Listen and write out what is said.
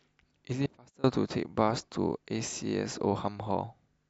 it is to take bus to A C S Oldham Hall